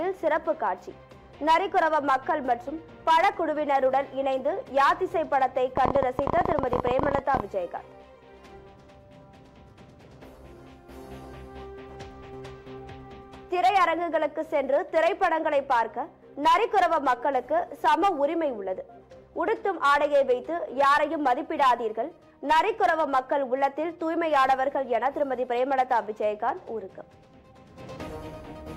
சிறப்பு காட்சி நரிக்குறவ மக்கள் மற்றும் பழக்குழுவினருடன் இணைந்து யாத்திசை படத்தை கண்டு ரசித்த திருமதி பிரேமலதா விஜயகாந்த் திரையரங்குகளுக்கு சென்று திரைப்படங்களை பார்க்க நரிக்குறவ மக்களுக்கு சம உரிமை உள்ளது உடுத்தும் ஆடையை வைத்து யாரையும் மதிப்பிடாதீர்கள் நரிக்குறவ மக்கள் உள்ளத்தில் தூய்மையானவர்கள் என திருமதி பிரேமலதா விஜயகாந்த் ஊருக்கம்